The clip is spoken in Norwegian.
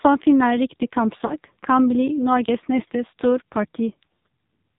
som finner riktig kampsak, kan bli Norges neste storparti.